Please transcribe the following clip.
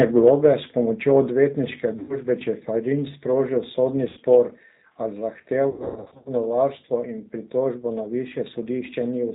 globe s pomočjo odvetniške družbe Čeferin sprožil sodni spor, a z zahtevo za sodno varstvo in pritožbo na višje sodišče ni